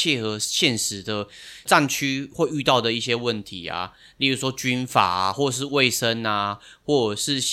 切合现实的战区会遇到的一些问题啊，例如说军法啊，或是卫生啊，或者是